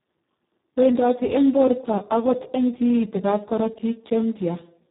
wendoti eng porto angot eng tititig ap korotik chempya